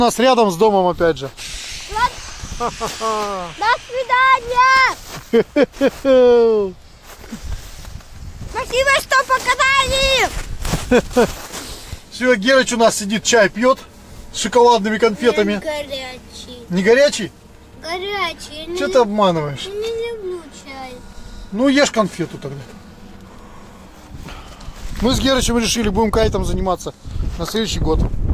нас рядом с домом опять же. До свидания! Спасибо, что показали! Все, Герыч у нас сидит, чай пьет с шоколадными конфетами. Не горячий. Не горячий? Горячий. Ну что ты обманываешь? Я ну не люблю чай. Ну, ешь конфету тогда. Мы с Герычем решили, будем кайтом заниматься на следующий год.